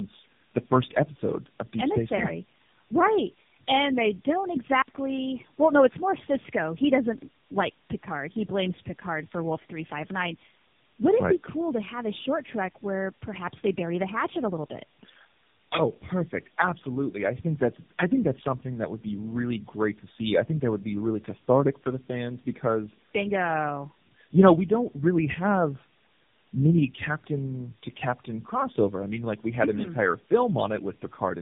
the first episode of Deep Emissary. Space Nine, right? And they don't exactly. Well, no, it's more Sisko. He doesn't like Picard. He blames Picard for Wolf 359. Would it right. be cool to have a short trek where perhaps they bury the hatchet a little bit? Oh, perfect. Absolutely. I think that's I think that's something that would be really great to see. I think that would be really cathartic for the fans because Bingo. You know, we don't really have mini captain to captain crossover. I mean, like we had mm-hmm. an entire film on it with Picard